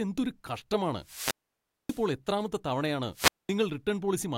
ഇതെന്തൊരു കഷ്ടമാണ്! എത്രാമത്തെ തവണയാണ് നിങ്ങൾ റിട്ടേൺ പോളിസി